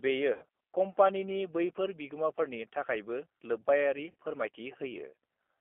बेयो कम्पानिनि बैफोर बिगोमाफोरनि थाखायबो लोब्बायारि फोरमायथि होयो